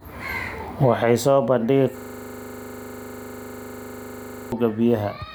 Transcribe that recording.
Waxay soo bandhigi biyaha.